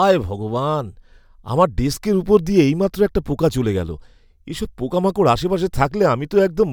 ভগবান! আমার ডেস্কের ওপর দিয়ে এইমাত্র একটা পোকা চলে গেল। এসব পোকামাকড় আশেপাশে থাকলে আমি তো একদম